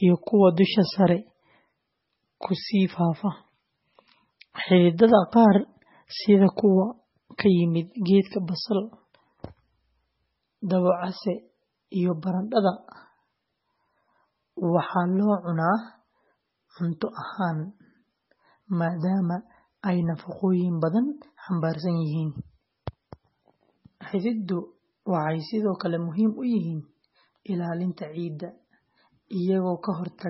iyo kuwa dusha sare kusii faafa. Xididdada qaar sida kuwa ka yimaada geedka basal, dabocase, iyo barandhada, waxaa loo cunaa cunto ahaan maaddaama ay nafaqooyin badan xambaarsan yihiin. Xididdu waxay sidoo kale muhiim u yihiin ilaalinta ciidda, iyagoo ka hortaga.